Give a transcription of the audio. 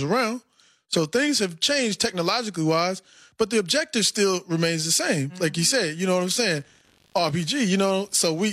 around. So things have changed technologically wise, but the objective still remains the same. Mm-hmm. Like you mm-hmm. said, you know what I'm saying? RPG, you know? So we,